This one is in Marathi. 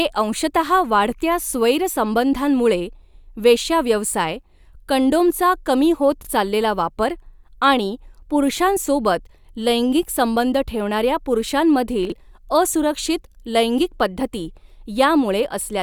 अंशतः वाढत्या स्वैर संबंधांमुळे, वेश्याव्यवसाय, कंडोमचा कमी होत चाललेला वापर आणि पुरुषांसोबत लैंगिक संबंध ठेवणार्या पुरुषांमधील असुरक्षित लैंगिक पद्धती यांमुळे असल्याचे